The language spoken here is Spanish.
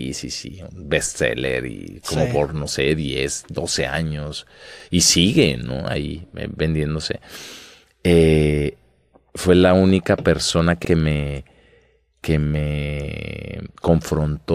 sí, sí. Un bestseller y como por, no sé, 10, 12 años. Y sigue, ¿no? Ahí eh, vendiéndose. Eh, fue la única persona que me, que me confrontó